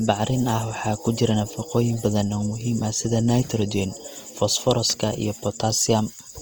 bacrin ah waxaa ku jira nafaqooyin badan oo muhiim ah sida nitrogen, fosfooraska iyo potassium.